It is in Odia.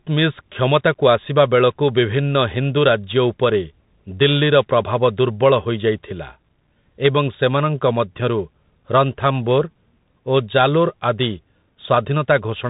ଇଲ୍‌ତୁତ୍‌ମିସ୍‌ କ୍ଷମତାକୁ ଆସିବା ବେଳକୁ ବିଭିନ୍ନ ହିନ୍ଦୁ ରାଜ୍ୟ ଉପରେ ଦିଲ୍ଲୀର ପ୍ରଭାବ ଦୁର୍ବଳ ହୋଇଯାଇଥିଲା ଏବଂ ସେମାନଙ୍କ ମଧ୍ୟରୁ ରନ୍ଥାମ୍ବୋର୍ ଓ ଜାଲୋର୍ ଆଦି ସ୍ୱାଧୀନତା ଘୋଷଣା